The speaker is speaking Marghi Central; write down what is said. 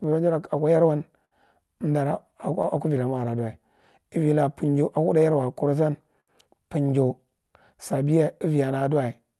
akwa avi damwa are aduwa auala akwa hua yarwa ga kurussan panjam, sabiyaye aviyan